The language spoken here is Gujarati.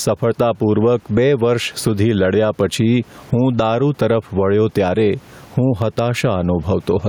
સફળતાપૂર્વક બે વર્ષ સુધી લડ્યા પછી હું દારૂ તરફ વળ્યો ત્યારે હું હતાશા અનુભવતો